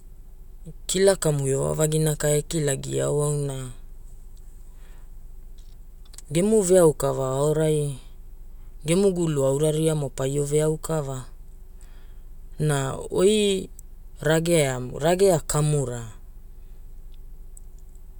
Kila kamuna ekilagiao auna, gemu veaukava aoraigemu hulu auriama ria paio veau kava. Noi oi ragea rage kamura